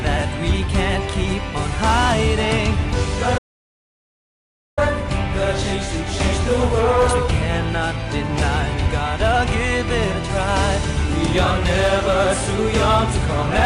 that we can't keep on hiding. Gotta work. Gotta change to change the world. We cannot deny. Gotta give it a try. We are never too young to come